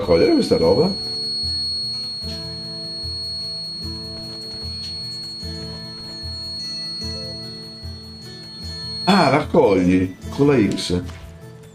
raccogliere questa roba? Ah, raccogli con la X.